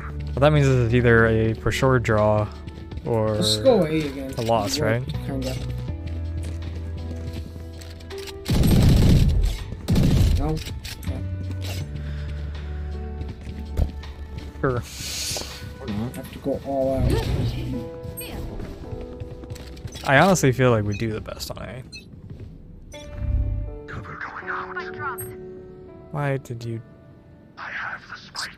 Well, that means it's either a for sure draw or a loss, right? Kinda. Shocker. I have to go all out. I honestly feel like we do the best on A. Why did you? I have the spike.